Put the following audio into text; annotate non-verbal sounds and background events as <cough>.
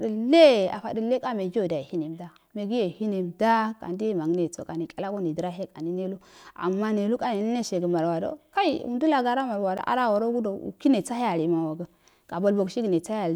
afadəalle afadəlle ka megiyoda hune mda megiye yehunemdas ka nduwe ya momgneyoso ka ne ichalago ne drahe ka nduwe nelu ama nelu ka nelu neshegə marwad kai <hesitation> ndəla gara marwade a da worogodo ukigi nebahe alima wagə ka bolbogsigi nobalie